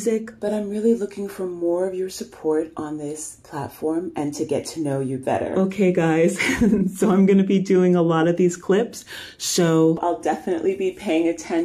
music. But I'm really looking for more of your support on this platform and to get to know you better. Okay, guys. so I'm going to be doing a lot of these clips. So I'll definitely be paying